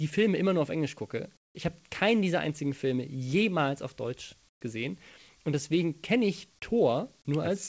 die Filme immer nur auf Englisch gucke. Ich habe keinen dieser einzigen Filme jemals auf Deutsch gesehen. Und deswegen kenne ich Thor nur als,